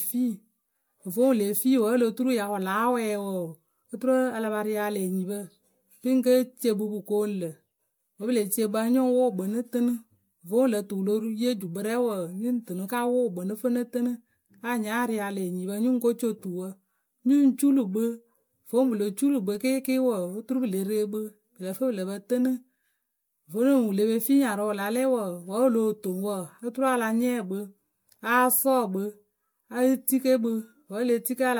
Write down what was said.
fii. Vǝ́ wǝ le fii wǝ́ p o lo turu wǝ ya wǝ láa wɛɛ wǝǝ, oturu a la pa rialǝ enyipǝ pǝ ŋ ke ce kpǝ pǝ koonu lǝ̈. Vǝ́ pǝ le ce kpǝ a nyǝ ŋ wʊʊ kpǝ nɨ tɨnɨ. Vǝ́ wǝ lǝ tɨ wǝ le yee wǝcukpǝ rɛ wǝǝ, nyǝ ŋ tɨ na ka wʊʊ kpǝ nɨ fǝ nɨ tɨnɨ anyɩŋ nya rialǝ enyipǝ nyǝ ŋ ko co tuwǝ nyǝ ŋ culu kpǝ voŋ pǝ lo culu kpǝ kɩɩkɩɩ wǝǝ, oturu pǝ le re kpǝ pǝ lǝ fǝ pǝ lǝ pǝ tɨnɨ. Vonuŋ wǝ le pe fii nyarʊ wǝ la lɛ wǝǝ wǝ́ o loh toŋ wǝǝ, oturu a la nyɩɩ kpǝ a sɔɔ kpǝ ǝ tike kpǝ wǝ́ e le tike a